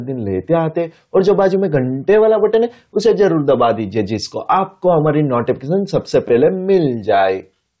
दिन लेते आते और जो बाजू में घंटे वाला बटन है उसे जरूर दबा दीजिए जिसको आपको हमारी नोटिफिकेशन सबसे पहले मिल जाए